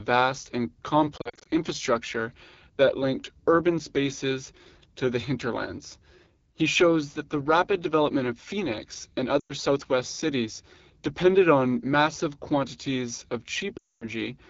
vast and complex infrastructure that linked urban spaces to the hinterlands. He shows that the rapid development of Phoenix and other Southwest cities depended on massive quantities of cheap energy,